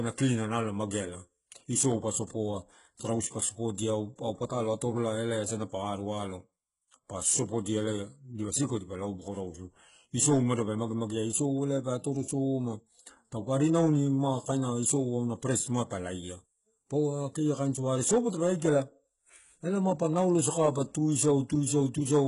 klina ela mageala isou pa sopoa trausisi pa sopodia au patalo atora ela asa pa aru alo pa sosopodia elai siko dipa lauboko rausu isou umado pe mage magea isou pe atoro so- ma taupe ari nauni ma kaina isou auna fresh mapu laia, paua ah kee ia kain sopo, are sopo tape aikala ela mapa naulo saka pa tuisau, tuisau tuisau